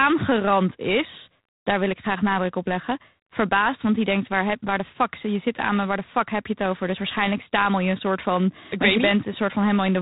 aangerand is, daar wil ik graag nadruk op leggen, verbaasd, want die denkt: waar, heb, waar de fuck je zit aan me, waar de fuck heb je het over? Dus waarschijnlijk stamel je een soort van. Ik je bent een soort van helemaal in de